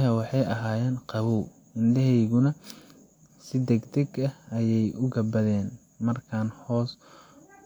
waxay ahaayeen qabow, indhahayguna si degdeg ah ayay u gabbadeen markaan hoos